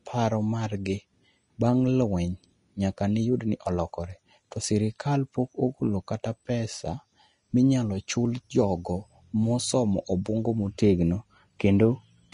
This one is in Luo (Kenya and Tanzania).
paro margi bang' lweny, nyaka ne iyud ni olokore. To sirikal pok ogolo kata pesa minyalo chul jogo, mosomo obuongo ma otegno, kendo